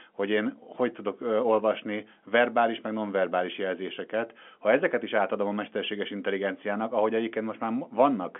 hogy én hogy tudok ö, olvasni verbális, meg nonverbális jelzéseket. Ha ezeket is átadom a mesterséges intelligenciának, ahogy egyébként most már vannak